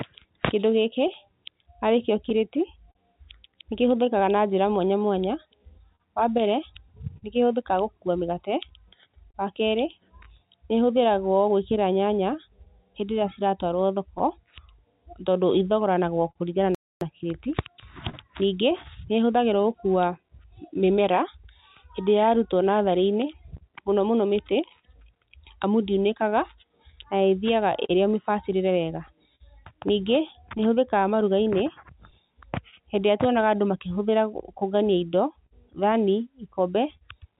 Kĩndũ gĩkĩ arĩ kĩo kireti nĩ kĩhũthĩkaga na njĩra mwanya mwanya, wa mbere, nĩ kĩhũthĩkaga gũkua mĩgate, wa kerĩ, nĩ hũthagĩrwo gwĩkĩra nyanya hĩndĩ ĩrĩa ciratwarwo thoko, tondũ ithogoranagwo kũringana na kireti, ningĩ, nĩ hũthagĩrwo gũkua mĩmera, hĩndĩ ĩrĩa yarutwo natharĩ-inĩ, mũno mũno mĩtĩ, amu ndiunĩkaga na ĩthiaga ĩrĩ o mĩbacĩrĩre wega. ningĩ nĩ íhũthĩkaga maruga-inĩ, hĩndĩ ĩrĩa tuonaga andũ makĩhũthĩra kũngania indo, thani, ikombe